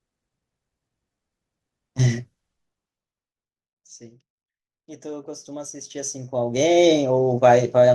sim. E tu costuma assistir assim com alguém, ou vai, vai a